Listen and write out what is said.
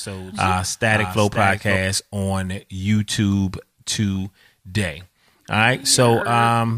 episodes. Uh, mm-hmm. Uh, Static Flow Podcast on YouTube today. All right. So um,